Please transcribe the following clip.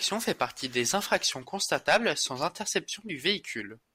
fait partie des infractions constatables sans interception du véhicule.